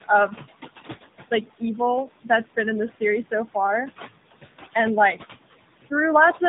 of like evil that's been in the series so far and like through lots